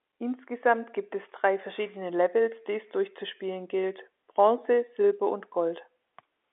Insgesamt gibt es drei verschiedene Levels, die es durchzuspielen gilt: Bronze, Silber und Gold.